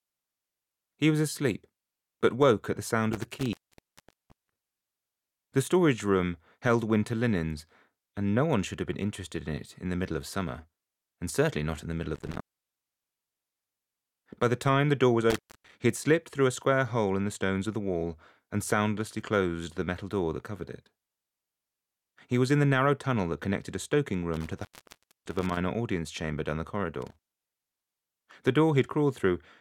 He was asleep, but woke at the sound The storage room held winter linens, and no one should have been interested in it in the middle of summer, and certainly not in the middle By the time the door was he had slipped through a square hole in the stones of the wall and soundlessly closed the metal door that covered it. He was in the narrow tunnel that connected a stoking room minor audience chamber down the corridor. The door he'd crawled through